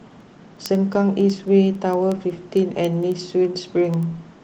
Sengkang East Way Tower fifteen and Nee Soon Spring